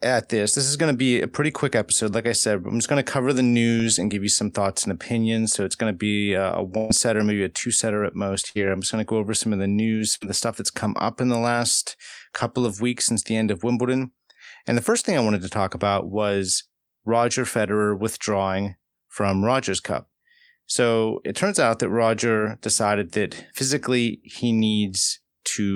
at this, this is going to be a pretty quick episode. Like I said, I'm just going to cover the news and give you some thoughts and opinions. So it's going to be uh, a one setter, maybe a two setter at most here. I'm just going to go over some of the news, some of the stuff that's come up in the last couple of weeks since the end of Wimbledon. And the first thing I wanted to talk about was Roger Federer withdrawing from Rogers Cup. So it turns out that Roger decided that physically he needs to